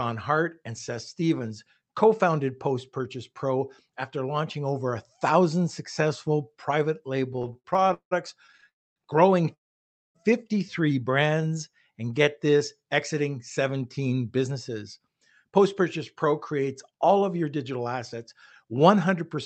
Hart and Seth Stevens co founded Post Purchase Pro after launching over a thousand successful private labeled products, growing 53 brands, and get this, exiting 17 businesses. Post Purchase Pro creates all of your digital assets 100%